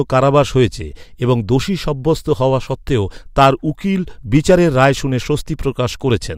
কারাবাস হয়েছে, এবং দোষী সাব্যস্ত হওয়া সত্ত্বেও তার উকিল বিচারের রায় শুনে স্বস্তি প্রকাশ করেছেন।